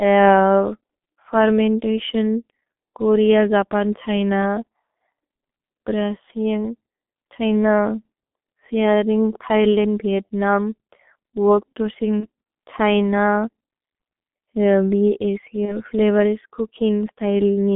China sharing Thailand Vietnam. Work to sing China. भ्, अ, छ्, flavourist cooking style नि